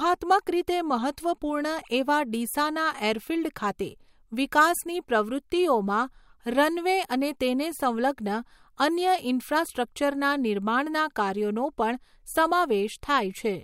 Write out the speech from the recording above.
વ્યૂહાત્મક રીતે મહત્ત્વપૂર્ણ એવા ડીસાના એરફિલ્ડ ખાતે વિકાસની પ્રવૃત્તિઓમાં રનવે અને તેને સંલગ્ન અન્ય ઇન્ફ્રાસ્ટ્રક્ચરના નિર્માણના કાર્યોનો પણ સમાવેશ થાય છે.